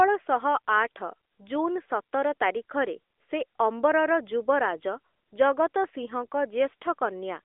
ଷୋହଳଶହ ଆଠ ଜୁନ୍ ସତର ତାରିଖରେ ସେ ଅମ୍ବରର ଯୁବରାଜ, ଜଗତ ସିଂହଙ୍କ ଜ୍ୟେଷ୍ଠ କନ୍ୟା,